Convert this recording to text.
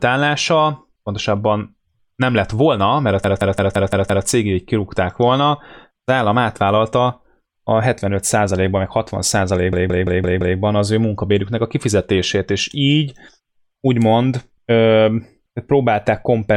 állása, pontosabban nem lett volna, mert a így kirúgták volna, az állam átvállalta a 75%-ban, meg 60%-ban az ő munkabérüknek a kifizetését, és így úgymond ö, próbálták kompenzálni